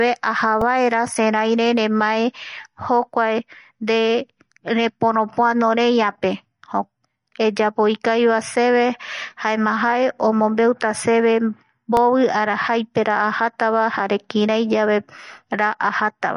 aja vaera seraire remae jokuae nde reporopoano rei ape eyapo ikavivae seve jaema jae omombeuta seve mbovi arajaipera ajata vae jare kiraiyavera ajata